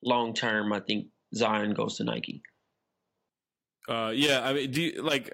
long term, I think Zion goes to Nike. Uh, yeah, I mean, do you, like